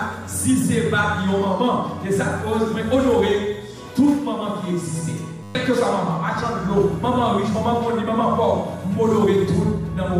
si c'est pas yo maman et ça cause moi honoré toute maman qui existait, quelle que soit maman, attendez l'eau, maman riche, maman conduite, maman pauvre, m'honorer tout dans